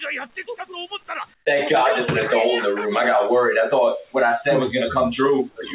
Thank God there's an adult in the room. I got worried. I thought what I said was gonna come true. Are you